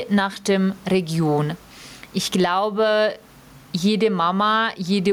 nach dem Region. Ich glaube, jede Mama, jede